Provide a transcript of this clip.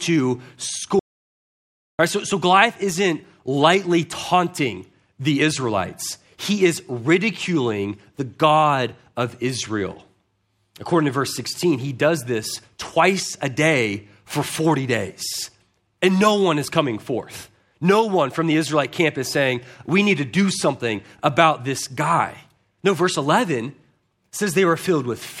to scorn. right, so, so Goliath isn't lightly taunting the Israelites, he is ridiculing the God of Israel. According to verse 16, he does this twice a day for 40 days. And no one is coming forth. No one from the Israelite camp is saying, we need to do something about this guy. No, verse 11 says they were filled with